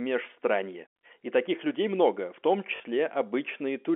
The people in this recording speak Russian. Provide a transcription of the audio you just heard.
межстранье. И таких людей много, в том числе обычные